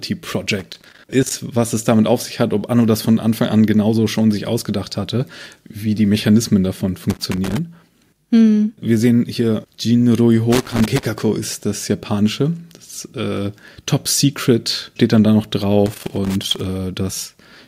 Project ist, was es damit auf sich hat, ob Anno das von Anfang an genauso schon sich ausgedacht hatte, wie die Mechanismen davon funktionieren. Hm. Wir sehen hier Jinroiho Kankekako ist das japanische. Das äh, Top Secret steht dann da noch drauf und äh, das